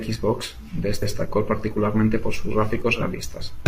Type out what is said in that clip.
Xbox de este destacó particularmente por sus gráficos realistas.